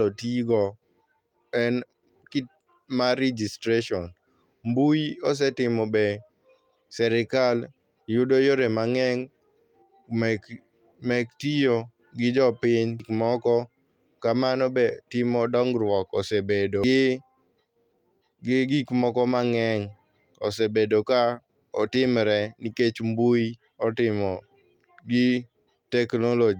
tii go. En mar registration. Mbui osetimo be serikal yudo yore mang'eny mek, mek tiyo gi jopiny moko. Kamano be timo dongruok osebedo gi gik moko mang'eny osebedo ka otimre nikech mbui otimo gi teknoloji